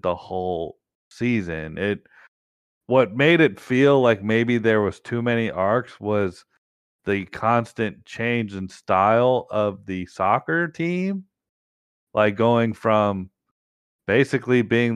the whole season. It what made it feel like maybe there was too many arcs was the constant change in style of the soccer team like going from basically being